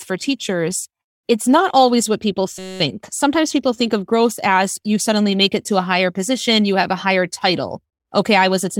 for teachers. It's not always what people think. Sometimes people think of growth as you suddenly make it to a higher position, you have a higher title. Okay, I was a